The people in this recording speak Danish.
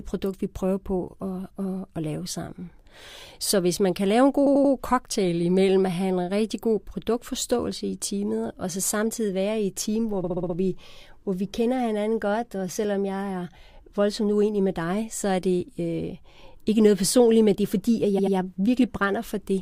produkt, vi prøver på at, at, at lave sammen. Så hvis man kan lave en god cocktail imellem at have en rigtig god produktforståelse i teamet, og så samtidig være i et team, hvor vi, hvor vi kender hinanden godt, og selvom jeg er voldsomt uenig med dig, så er det øh, ikke noget personligt, men det er fordi, at jeg virkelig brænder for det